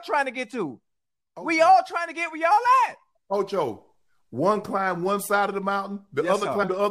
trying to get to. Okay. We all trying to get where y'all at. Ocho, one climb one side of the mountain, the yes, other sir. climb the other